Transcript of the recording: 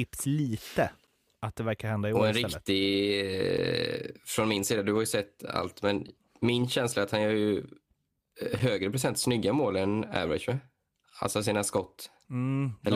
tips lite att det verkar hända i år Och en istället. riktig, eh, från min sida, du har ju sett allt, men min känsla är att han gör ju eh, högre procent snygga mål än average, va? Alltså sina skott. Mm, de Eller